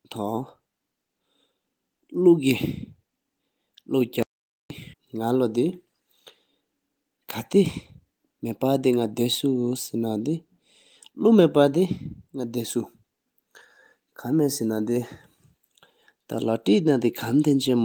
ཨོ་དེ་ཕ་ཏེ་གེ་དེ་ནག་དེ་ཀློ་མ་ཕ་དེ་དེ་སུ་ཁ་མ་སེ་ན་དེ་ཐ་ཀློ་ཏ་ཁན་ལབ་ས་བའོ་ཐ་ཀློ་ན་ཏོ་ཐ་ནག་ཆ་ཨ་དམ་ཁན་དོ་ཐོང་མས་སུ།